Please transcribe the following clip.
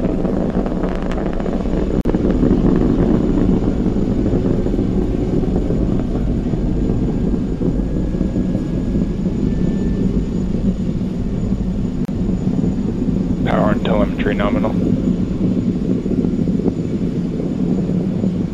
entry nominal.